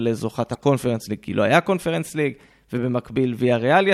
לזוכת הקונפרנס ליג, כי לא היה קונפרנס ליג, ובמקביל ויה ריאל